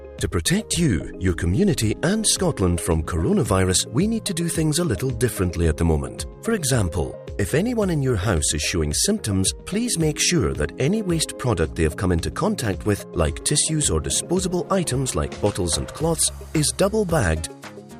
To protect you, your community and Scotland from coronavirus, we need to do things a little differently at the moment. For example, if anyone in your house is showing symptoms, please make sure that any waste product they have come into contact with, like tissues or disposable items like bottles and cloths, is double bagged